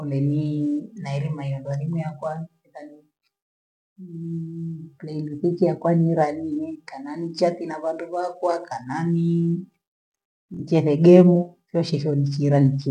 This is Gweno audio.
kule ni naelimwa mwaimbwa limu yako pesani nii pleyimpicha kwanilanyi mi kananichapi navandu vakwa, kananii ncheze gemu, shoshe hisho ni chila ni